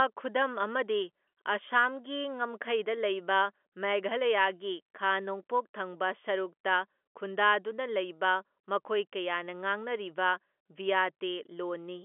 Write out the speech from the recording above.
ꯈꯨꯗꯝ ꯑꯃꯗꯤ ꯑꯁꯥꯝꯒꯤ ꯉꯝꯈꯩꯗ ꯂꯩꯕ ꯃꯦꯘꯂꯌꯥꯒꯤ ꯈꯥ ꯅꯣꯡꯄꯣꯛ ꯊꯪꯕ ꯁꯔꯨꯛꯇ ꯈꯨꯟꯗꯥꯗꯨꯅ ꯂꯩꯕ ꯃꯤꯑꯣꯏ ꯀꯌꯥꯅ ꯉꯥꯡꯅꯔꯤꯕ ꯕꯤꯌꯇꯦ ꯂꯣꯟꯅꯤ꯫